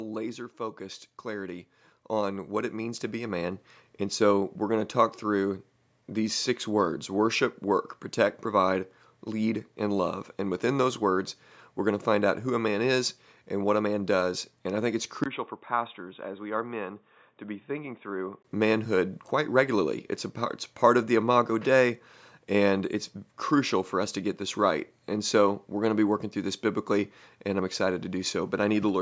laser focused clarity on what it means to be a man. And so we're going to talk through these six words worship, work, protect, provide, lead, and love. And within those words, we're going to find out who a man is and what a man does. And I think it's crucial for pastors, as we are men, to be thinking through manhood quite regularly. It's a part, it's part of the Imago Dei, and it's crucial for us to get this right. And so we're going to be working through this biblically, and I'm excited to do so. But I need the Lord's